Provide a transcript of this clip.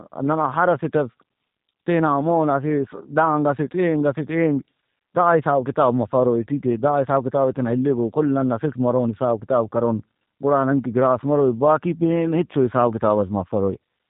ننا ہر اسٹ ئس تینا مون اسہ دانگ اسٹ اینگ اسٹ اینگ دا حساب کتاب مفروئے ٹھیکے۔ داحساب کتابے تینا الیبو کل نن اسٹ مرون حساب کتاب کرون گڑا ننکہ گڑاس مروئے باقی پین ہچو حساب کتابس مفروئے۔